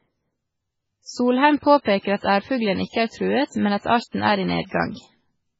Solheim påpeker at ærfuglen ikke er truet, men at arten er i nedgang.